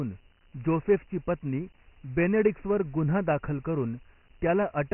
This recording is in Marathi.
जोसेफची पत्नी बेनेडिक्सवर गुन्हा दाखल करून त्याला अटक